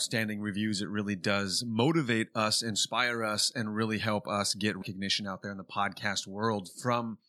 outstanding reviews. It really does motivate us, inspire us, and really help us get recognition out there in the podcast world. From